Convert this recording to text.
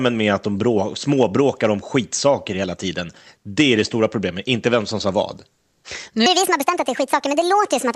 med att de brå, småbråkar om skitsaker hela tiden. Det är det stora problemet, inte vem som sa vad. Nu är det vi som har bestämt att det är skitsaker, men det låter ju som att det